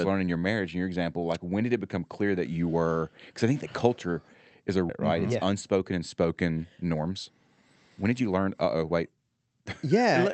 good. learn in your marriage, in your example? Like, when did it become clear that you were? Because I think that culture is a it, right? Mm-hmm. It's yeah. unspoken and spoken norms. When did you learn? Uh oh, wait. Yeah.